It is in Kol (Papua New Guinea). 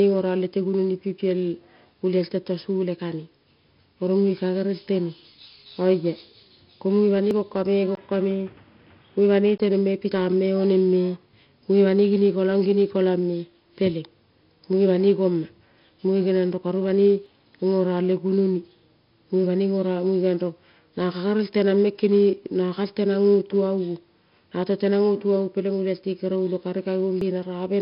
ngo rong lete gunoni mpe piel olial tento sole kaneng. Oro munge ka gerel teneng ko munge banoi gonkome gonkome, munge banoi teneng pitong me oneng me, munge banoi gerekolong gerekolong me peleng, munge banoi gongme. Munge geniong rong karu banoi ngo rong le gunoni, munge banoi ngo rong ngeniong rong ka gerel tenang meng nongo kagerel tenang ngo tuou-ong. Nongo tong tenang ngo tuou-ong peleng olial te kere ulo kari ka gibong bena robe